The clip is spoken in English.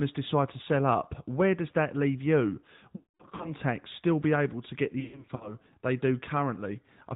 decide to sell up, where does that leave you? Will your contacts still be able to get the info they do currently? I